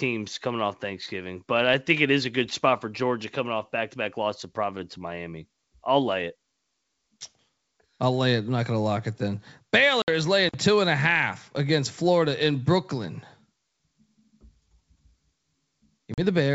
teams coming off Thanksgiving. But I think it is a good spot for Georgia coming off back to back loss to Providence and Miami. I'll lay it. I'll lay it. I'm not going to lock it then. Baylor is laying two and a half against Florida in Brooklyn. Give me the